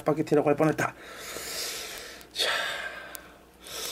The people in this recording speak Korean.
짜파게티라고 할 뻔했다. 자,